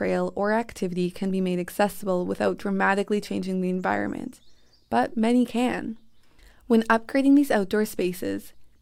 trail or activity can be made accessible without dramatically changing the environment, but many can. When upgrading these outdoor spaces,